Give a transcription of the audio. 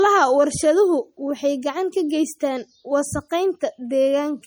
Hawlaha warshaduhu waxay gacan ka geystaan ??wasakheynta deegaanka.